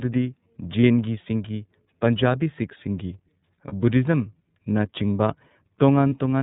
ꯑꯗꯨꯗꯤ ꯖꯦꯟꯒꯤꯁꯤꯡꯒꯤ ꯄꯟꯖꯥꯕꯤ ꯁꯤꯛ ꯁꯤꯡꯒꯤ ꯕꯨꯙꯤꯖꯝꯅ ꯆꯤꯡꯕ ꯇꯣꯉꯥꯟ ꯇꯣꯉꯥꯟꯕ